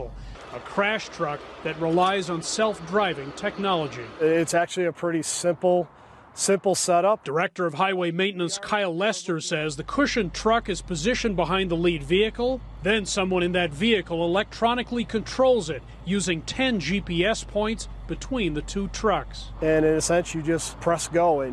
a crash truck that relies on self-driving technology. It's actually a pretty simple simple setup. Director of Highway Maintenance Kyle Lester says the cushioned truck is positioned behind the lead vehicle. Then someone in that vehicle electronically controls it using 10 GPS points between the two trucks. And in a sense, you just press go and